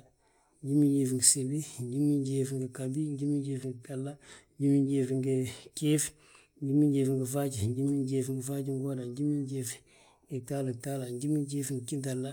njiminjiif ngi gsibi, njiminjiif ngi ghabi, njiminjiif ngi gtahla, njiminjiif ngi gjiif, njiminjiif ngi faaji, njiminjiif ngi faajingooda, njiminjiif ngi gtalataala, njiminjiif ngi gjintahla,